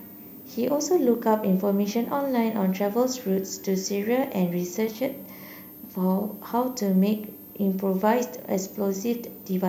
he also look up information online on travels routes to Syria and researched for how to make improvised explosive